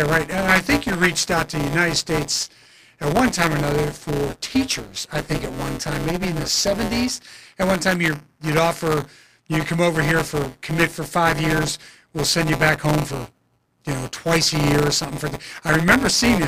right. And I think you reached out to the United States at one time or another for teachers. I think at one time, maybe in the seventies, at one time you you'd offer you come over here for commit for five years. We'll send you back home for you know, twice a year or something for the. I remember seeing this